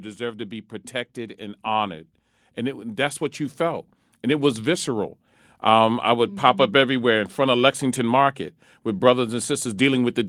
deserve to be protected and honored. And it, that's what you felt and it was visceral. Um, I would mm-hmm. pop up mm-hmm. everywhere in front of Lexington Market with brothers and sisters dealing with the